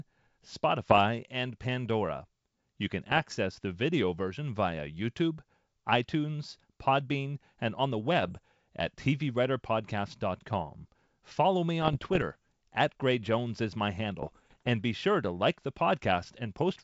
Spotify, and Pandora. You can access the video version via YouTube, iTunes, Podbean, and on the web at TVWriterPodcast.com. Follow me on Twitter. At Gray Jones is my handle. And be sure to like the podcast and post